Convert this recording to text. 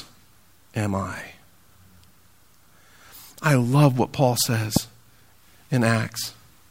am I? I love what Paul says in Acts.